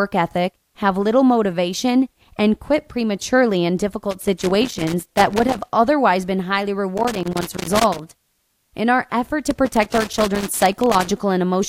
work ethic, have little motivation, and quit prematurely in difficult situations that would have otherwise been highly rewarding once resolved. In our effort to protect our children's psychological and emotional